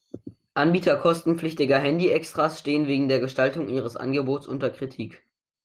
Anbieter kostenpflichtiger Handy-Extras stehen wegen der Gestaltung ihres Angebots unter Kritik.